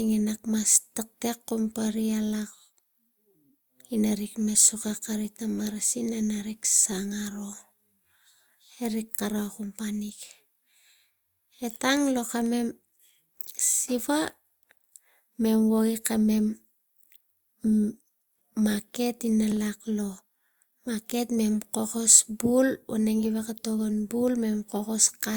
e nak mat taktek kum pana love ina rik me suka kari si nana gi sang e rik karau. E tang lo kamem siva wogi kamam maket ina nak lo e mem kokos bul neng gi vekon tokon mem kokos